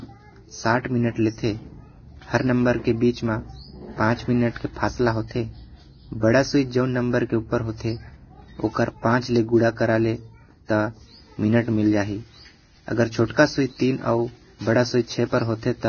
साठ मिनट लेते। हर नबर के बीच म पांच मिनट के फैसला होते। बड़ा सुई जो नंबर के ऊपर होते पांच ले गुना करे ले। ओमे मिनट मिल जाहि छोटका सुई तीन में होते। त आऊ बडका सुई छः म होते